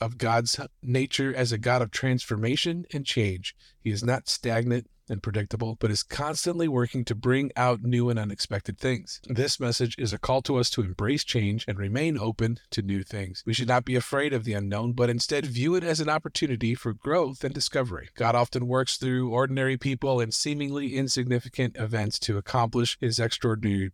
of God's nature as a God of transformation and change. He is not stagnant and predictable, but is constantly working to bring out new and unexpected things. This message is a call to us to embrace change and remain open to new things. We should not be afraid of the unknown, but instead view it as an opportunity for growth and discovery. God often works through ordinary people and seemingly insignificant events to accomplish his extraordinary